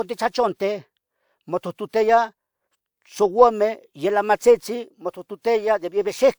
tichachonten motohtoteyah souameh yilamatzitzin motohtoteyah de vevexehqueh